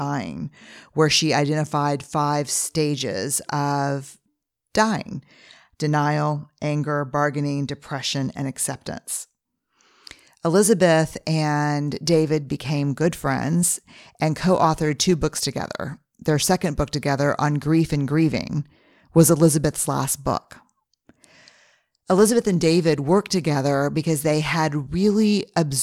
Dying, where she identified five stages of dying denial, anger, bargaining, depression, and acceptance. Elizabeth and David became good friends and co authored two books together. Their second book together on grief and grieving was Elizabeth's last book. Elizabeth and David worked together because they had really